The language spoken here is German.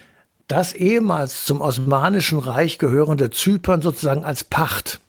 das ehemals zum Osmanischen Reich gehörende Zypern sozusagen als Pacht.